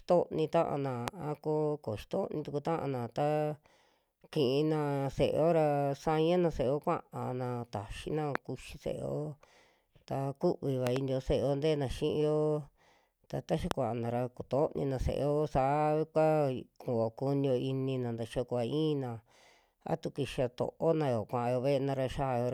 xintooni ta'ana a koo koxitoni tuku ta'ana, ta kina se'eo ra sañana se'eo kuaana taxina kuxi se'eo ta kuviva inio se'eo nteena xiiyo, ta taxa kuaana ra kutonina se'eo saa kua kuo kunio inina nta xia kuva iina, a tu kixa to'onao kuayo ve'ena ra xiayo